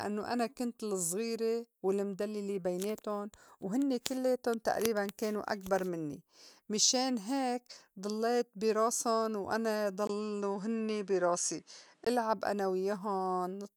لإنّو أنا كنت الزغيرة والمدلّلة بيناتن، وهنّي كلُّايتُن تئريباً كانو أكبر منّي مِشان هيك ضلّيت بي راسُن وأنا ضلّو هنّي بي راسي إلعب أنا ويّاهُن،